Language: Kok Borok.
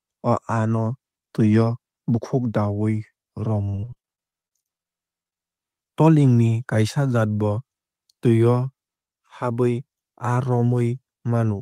o aa no twio bukhuk dawui rom o. Toling ni kaisa jaat bo twui o habwui aa romwui mano